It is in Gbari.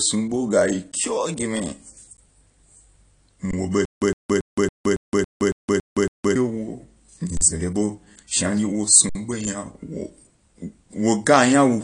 snu ḃo ga yi kyooo, gi mi, muhni w obo ye wo nyize ḃo, shni wasnu